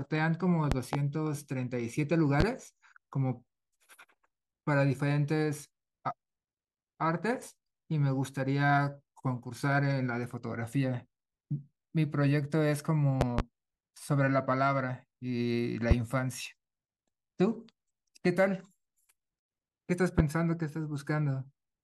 sortean como 237 lugares como para diferentes artes y me gustaría concursar en la de fotografía. Mi proyecto es como sobre la palabra y la infancia. ¿Tú? ¿Qué tal? ¿Qué estás pensando? ¿Qué estás buscando?